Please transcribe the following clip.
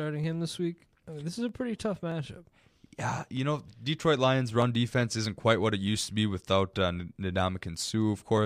starting him this week? I mean, this is a pretty tough matchup. Yeah, you know, Detroit Lions run defense isn't quite what it used to be without uh, and Suh, of course.